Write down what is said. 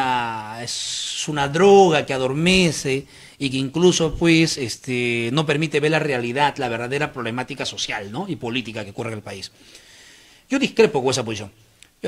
una, es una droga que adormece y que incluso pues este, no permite ver la realidad, la verdadera problemática social ¿no? y política que ocurre en el país. Yo discrepo con esa posición, yo